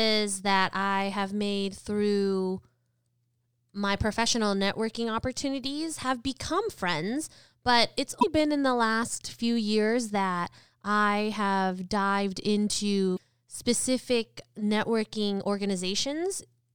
that I have made through my professional networking opportunities have become friends, but it's been in the last few years that I have dived into specific networking organizations